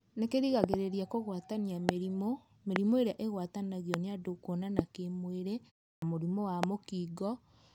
Nĩ kĩrigagĩrĩria kũgwatania mĩrimũ, mĩrimũ ĩrĩa ĩgwatanagio nĩ andũ kũonana kĩ mwĩrĩ, ta mũrimũ wa mũkingo